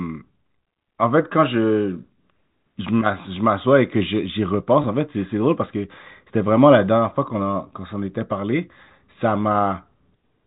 En fait, quand je, je m'as- je m'assois et que je- j'y repense, en fait, c'est c'est drôle parce que c'était vraiment la dernière fois qu'on en- qu'on s'en était parlé. Ça m'a,